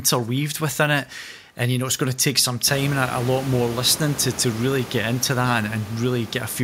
interweaved within it. And you know it's going to take some time and a, a lot more listening to, to really get into that and, and really get a feel